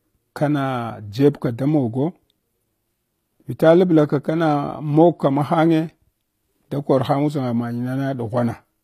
kana jabka damoge vita lablaka kana magka mahanye dakorhang uʒanga man yimnana ɗughwana